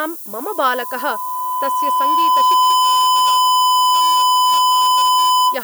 मम बालकः तस्य सङ्गीतशिक्षकेन सह सम्यक् न आचरतीत्यहं